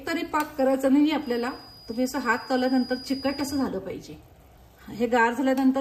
तरी पाक करायचं नाही आपल्याला तुम्ही असं हात तळल्यानंतर चिकट असं झालं पाहिजे हे गार झाल्यानंतर